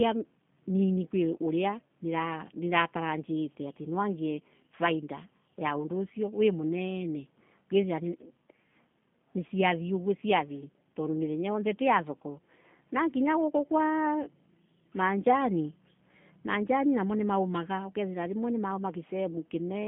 nini kwi uria nilatarajiite ati nwangie faida ya undo ucio we mnene ugithira ni ciathe uguo ciathie tondo mithenya othe ti ya thoko na kinya guku kwa majani, majani namo nimaumaga ugakora rimwe nimauma ki sehemu